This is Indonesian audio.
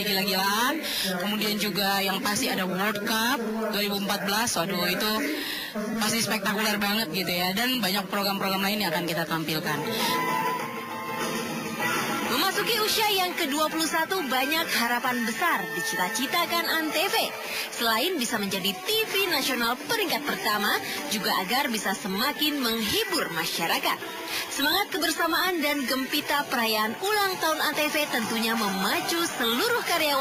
gila-gilaan. Kemudian juga yang pasti ada World Cup 2014. Waduh itu pasti spektakuler banget gitu ya. Dan banyak program-program lain yang akan kita tampilkan. Memasuki usia yang ke-21 banyak harapan besar dicita-citakan Antv. Selain bisa menjadi TV nasional peringkat pertama, juga agar bisa semakin menghibur masyarakat. Semangat kebersamaan dan gempita perayaan ulang tahun Antv tentunya memacu seluruh karyawan